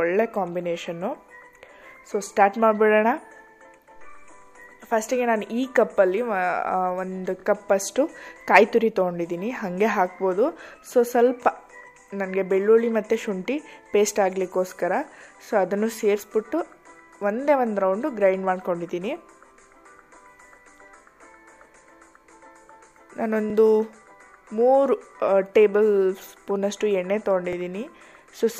ಒಳ್ಳೆ combination so start ಮಾಡಿಬಿಡೋಣ ಫಸ್ಟಿಗೆ ನಾನು ಈ ಕಪ್ಪಲ್ಲಿ ಒಂದು ಕಪ್ಪಷ್ಟು ಕಾಯಿ ತುರಿ ತೊಗೊಂಡಿದ್ದೀನಿ ಹಾಗೆ ಹಾಕ್ಬೋದು ಸೊ ಸ್ವಲ್ಪ ನನಗೆ ಬೆಳ್ಳುಳ್ಳಿ ಮತ್ತು ಶುಂಠಿ ಪೇಸ್ಟ್ ಆಗಲಿಕ್ಕೋಸ್ಕರ ಸೊ ಅದನ್ನು ಸೇರಿಸ್ಬಿಟ್ಟು ಒಂದೇ ಒಂದು ರೌಂಡು ಗ್ರೈಂಡ್ ಮಾಡ್ಕೊಂಡಿದ್ದೀನಿ ನಾನೊಂದು ಮೂರು ಟೇಬಲ್ ಸ್ಪೂನಷ್ಟು ಎಣ್ಣೆ ತೊಗೊಂಡಿದ್ದೀನಿ ಸೊ